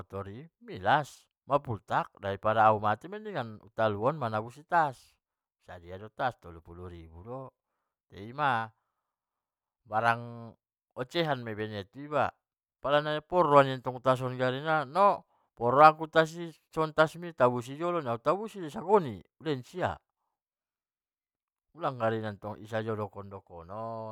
motor i milas mapultak, ulai di padao baen ma nian tarbat manabusi tas. sadia do tas tolu pulu ribu do ima barang ocehan ma baen nia tu iba, bo porrohamu tas songoni tabusi nia, utabusi sagoni ulehen sia, ualng gari tong in sajo dongkon-dongkon on.